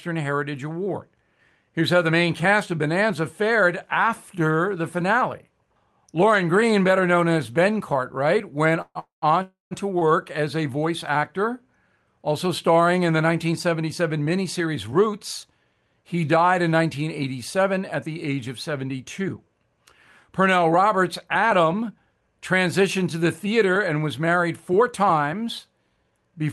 Heritage Award. Here's how the main cast of Bonanza fared after the finale. Lorne Greene, better known as Ben Cartwright, went on to work as a voice actor, also starring in the 1977 miniseries Roots. He died in 1987 at the age of 72. Pernell Roberts, Adam, transitioned to the theater and was married four times